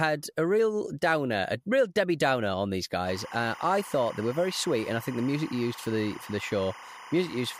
had a real downer, a real Debbie Downer on these guys. Uh, I thought they were very sweet, and I think the music you used for the for the show, music used for